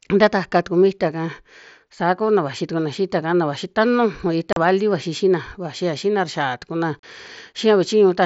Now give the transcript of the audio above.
nta taka tuku mi ita'ka, saa kuna vaxi tukuna xii ita'ka, na vaxi ta nuju ita vali vaxi xiina, vaxia xiina ra xiaa tukuna xia ve'e chiñu